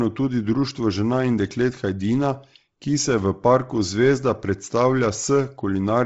tudi Društvo žena in deklet Hajdina, ki se v parku Zvezda predstavlja s kulinarično